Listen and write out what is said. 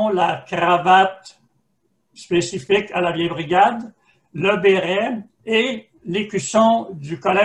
la cravate spécifique à la vieille brigade, le béret et l'écusson du collège